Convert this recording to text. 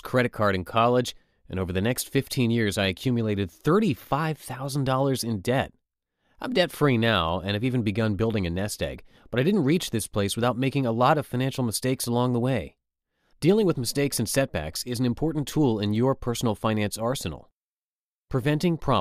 credit card in college, and over the next 15 years, I accumulated $35,000 in debt. I'm debt free now and have even begun building a nest egg, but I didn't reach this place without making a lot of financial mistakes along the way. Dealing with mistakes and setbacks is an important tool in your personal finance arsenal. Preventing